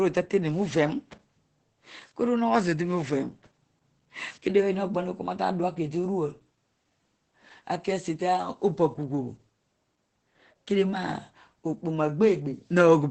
odi ta temini roovevu kedio urulogho zodi roovevu kedio ooy nagbonua kpu ama tadua kedi odual akasi tabagugh obho kedio ma okpom agbeegbe waagh